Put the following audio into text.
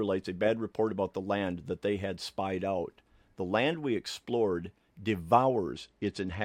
Israelites a bad report about the land that they had spied out. The land we explored devours its